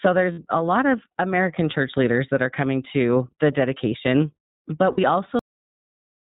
So there's a lot of American church leaders that are coming to the dedication but we also